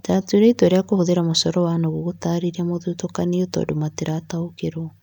Ndatuire itua rĩa kũhuthĩra mũcoro wa nũgũ gũtaarĩria mũthutũkanio tondũ matirataukĩrwo